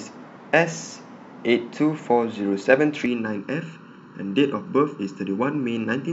IS S eight two four Zero seven three nine F and Date of birth IS thirty one May nineteen